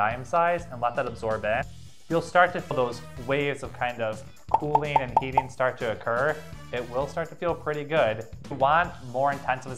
dime size, and let that absorb in. You'll start to feel those waves of kind of cooling and heating start to occur. It will start to feel pretty good. want more intense of a